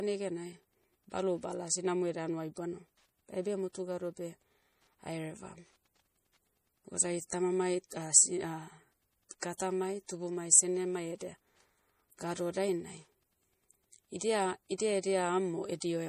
negenai, balou bala sinamui edia hanuai bano. Beh aibe motu gado beh, aherevam. Bikos ai tamamai tasi- gatamai tubumai senemai edia, gado dainai, idia- idia edia amo edio